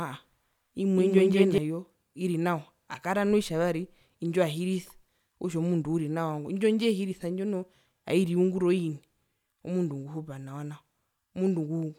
aa imwe ndjo ndjenayo iri nawa akara noitjavari indjo ahirisa okutja omundu uri nawa ngo indjo ndjehirisa ndjo noho airiungura oini omundu nguhupa nawa nao omundu ngu